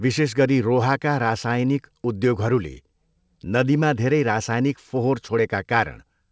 विशेष गरी रोहाका रासायनिक उद्योगहरूले नदीमा धेरै रासायनिक फोहोर छोडेका कारण